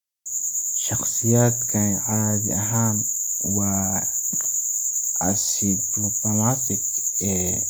Shakhsiyaadkani caadi ahaan waa asymptomatic,